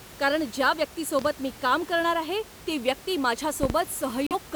कारण ज्या व्यक्तीसोबत मी काम करणार आहे ती व्यक्ती माझ्यासोबत सहयोग